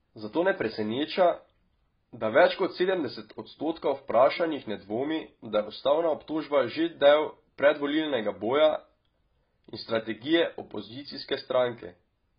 Zato ne preseneča, da več kot sedemdeset odstotkov vprašanih ne dvomi, da je ustavna obtožba že del predvolilnega boja in strategije opozicijske stranke.